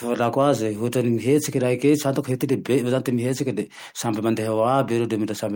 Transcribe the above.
fahalalako aze ôtrane mihetsike raike tsy fantako hoe ty le beny vao ty mihetsiky. Sambe mandeha eo aby reo ndre sambe